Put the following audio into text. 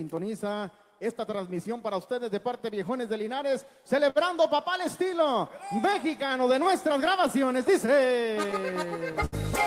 sintoniza esta transmisión para ustedes de parte de Viejones de Linares, celebrando papal estilo mexicano de nuestras grabaciones. Dice...